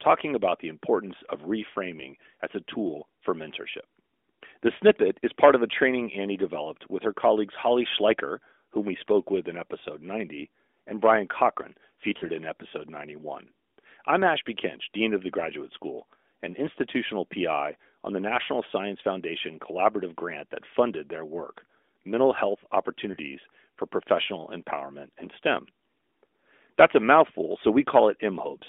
talking about the importance of reframing as a tool for mentorship. The snippet is part of a training Annie developed with her colleagues Holly Schleicher, whom we spoke with in episode 90, and Brian Cochran, featured in episode 91. I'm Ashby Kinch, Dean of the Graduate School, and institutional PI on the National Science Foundation collaborative grant that funded their work mental health opportunities for professional empowerment in STEM. That's a mouthful, so we call it M-HOPES,